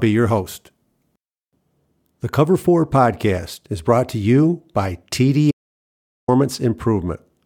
be your host. The Cover 4 podcast is brought to you by TDS Performance Improvement.